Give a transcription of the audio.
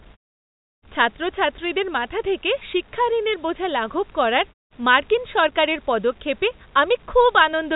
ছাত্রছাত্রীদের মাথা থেকে শিক্ষা ঋণের বোঝা লাঘব করার মার্কিন সরকারের পদক্ষেপে আমি খুব আনন্দ